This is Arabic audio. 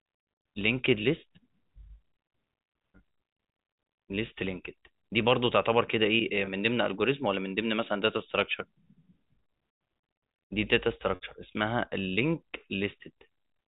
لينكد ليست ليست لينكد دي برضو تعتبر كده إيه آه، من ضمن ألجوريزم ولا من ضمن مثلا داتا ستراكشر دي داتا ستراكشر اسمها اللينك ليستد